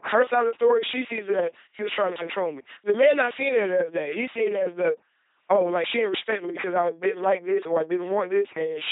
her side of the story, she sees it as he was trying to control me. The man not seeing it as that. He's seeing it as the oh, like she didn't respect me because I didn't like this or I didn't want this, and